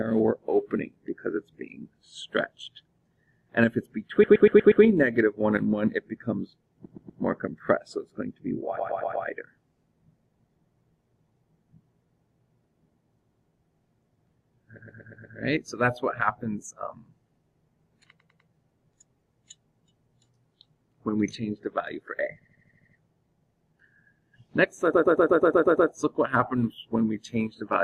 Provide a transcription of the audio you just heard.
opening because it's being stretched. And if it's between negative 1 and 1, it becomes more compressed, so it's going to be wider. right? So that's what happens um, when we change the value for A. Next, let's look what happens when we change the value